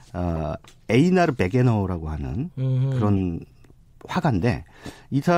어, 에이나르 베게너라고 하는 음 그런 화가인데 이